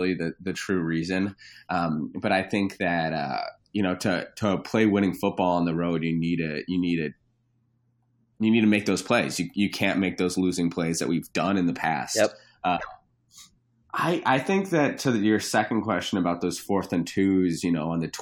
the the true reason? Um, but I think that uh, you know to to play winning football on the road, you need it. you need it. you need to make those plays. You you can't make those losing plays that we've done in the past. Yep. Uh, I, I think that to your second question about those fourth and twos, you know, on the